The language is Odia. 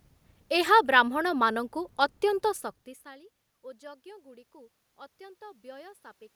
ଏହା ବ୍ରାହ୍ମଣମାନଙ୍କୁ ଅତ୍ୟନ୍ତ ଶକ୍ତିଶାଳୀ ଓ ଯଜ୍ଞଗୁଡ଼ିକୁ ଅତ୍ୟନ୍ତ ବ୍ୟୟସାପେକ୍ଷ